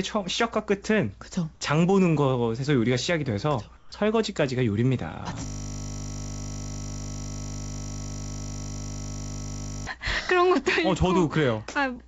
처음 시작과 끝은 그쵸. 장 보는 것에서 요리가 시작이 돼서 그쵸. 설거지까지가 요리입니다. 맞습니다. 그런 것도 어, 저도 그래요. 아,